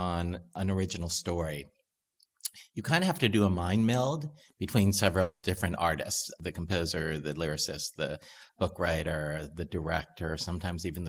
on an original story, you kind of have to do a mind meld between several different artists the composer, the lyricist, the book writer, the director, sometimes even the